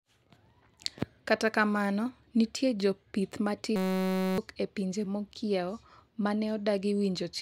kata kamano nitie jopith matin e pinje mokiewo mane odagi winjo